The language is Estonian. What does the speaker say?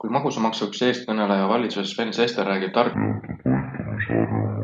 Kui magusamaksu üks eestkõneleja valitsuses Sven Sester räägib tarbijate toitumisharjumuste